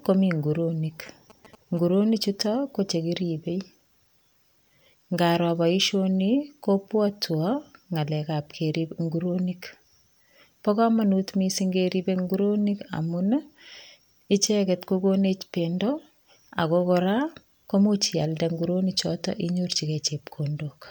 komi nguronik, nguronik chuto ko chekiribe, ngaro boisioni kobwatwo ngalekab kerip nguronik, bo kamanut mising keribe nguronik amun ii, icheket kokonech bendo ako kora komuch ialde nguronichoto inyorchikei chepkondok.